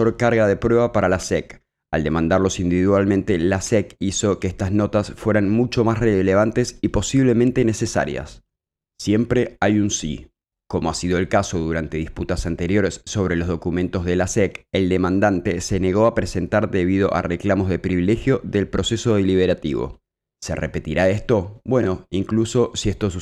carga de prueba para la SEC. Al demandarlos individualmente, la SEC hizo que estas notas fueran mucho más relevantes y posiblemente necesarias. Siempre hay un sí. Como ha sido el caso durante disputas anteriores sobre los documentos de la SEC, el demandante se negó a presentar debido a reclamos de privilegio del proceso deliberativo. ¿Se repetirá esto? Bueno, incluso si esto